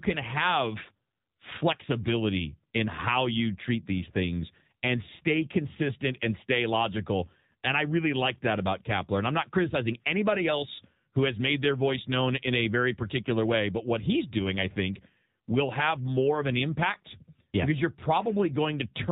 can have flexibility in how you treat these things and stay consistent and stay logical. And I really like that about Kapler. And I'm not criticizing anybody else who has made their voice known in a very particular way, but what he's doing, I think, will have more of an impact Yes. Because you're probably going to turn